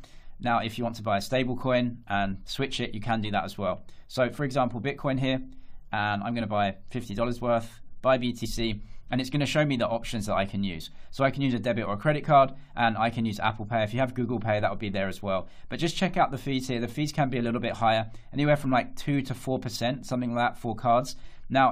Now, if you want to buy a stablecoin and switch it, you can do that as well. So for example, Bitcoin here, and I'm gonna buy $50 worth, buy BTC, and it's gonna show me the options that I can use. So I can use a debit or a credit card, and I can use Apple Pay. If you have Google Pay, that would be there as well. But just check out the fees here. The fees can be a little bit higher, anywhere from like two to 4%, something like that for cards. Now,